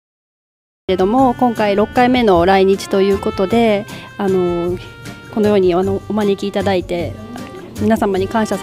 れども今回6回目の来日ということであのこのようにあのお招きいただいて皆様に感謝